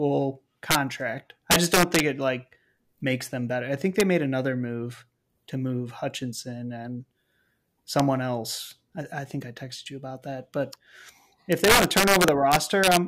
equal contract. I just don't think it like makes them better. I think they made another move to move Hutchison and someone else. I, I think I texted you about that, but if they yeah. want to turn over the roster, I'm